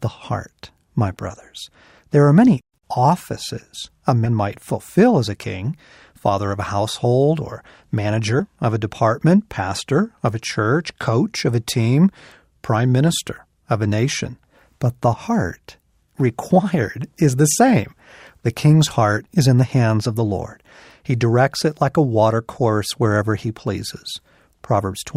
the heart, my brothers. There are many offices a man might fulfill as a king father of a household or manager of a department, pastor of a church, coach of a team, prime minister of a nation. But the heart required is the same. The king's heart is in the hands of the Lord. He directs it like a water course wherever he pleases. Proverbs